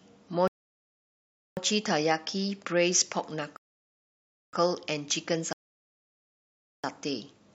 Mochi Taiyaki Braised Pork Knuckle and Chicken Satay